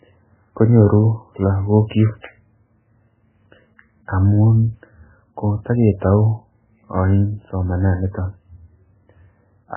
konyoru logokyuk amun koto ketou oin somanani niton